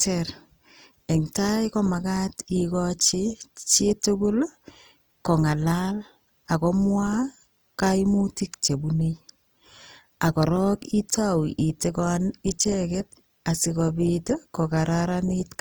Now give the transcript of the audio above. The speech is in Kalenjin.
eng' taai komakat ikochi chitukul kong'alal ak komwaa kaimutik chebune ak korok itauu itikon icheket asikobiit ko kararanit